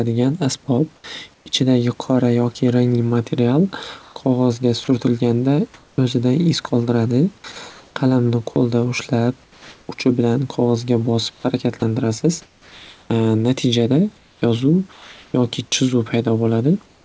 asbob ichidagi qora yoki rangli material qog'ozga surtilganda o'zida iz qoldiradi. Qalamni qo'lda ushlab uchi bilan qog'ozga bosib harakatlantirasiz. Natijada yozuv yoki chizuv paydo bo'ladi.